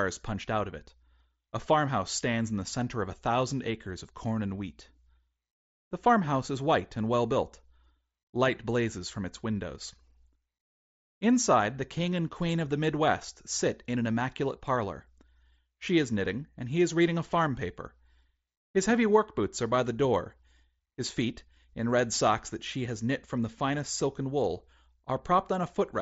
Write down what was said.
punched out of it. A farmhouse stands in the center of a thousand acres of corn and wheat. The farmhouse is white and well built. Light blazes from its windows. Inside, the king and queen of the Midwest sit in an immaculate parlor. She is knitting, and he is reading a farm paper. His heavy work boots are by the door. His feet, in red socks that she has knit from the finest silk and wool, are propped on a footrest